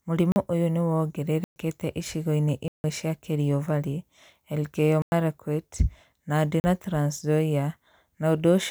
mũrimũ ũyũ nĩ wongererekete icigo-inĩ cia Kerio Valley, Elgeyo Marakwet , Nandi na Trans Nzoia, na ũndũ ũcio